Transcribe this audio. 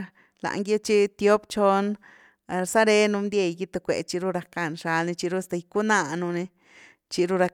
langy tchi tiop, tchon rzarenu ndyai gi th cwe, tchiru rackan rxal ni tchiru, hasta gyckanánu ni tchiru